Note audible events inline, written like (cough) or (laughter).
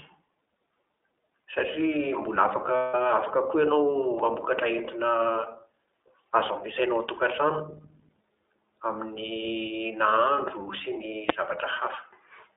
satria (hesitation) mbola afaka (hesitation) afaka koa ianao (hesitation) mamokatra entona (hesitation) azo ampiasaina ao an-tokantrano, amin'ny (hesitation) nahandro sy ny zavatra hafa.